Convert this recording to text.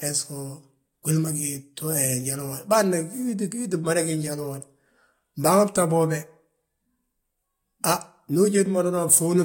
hes go gwili ma gí bâana gí wii tti mada gi njalu uwoda. Mbaaŋa bta boobe, haa ndu ujód mo, fŧuun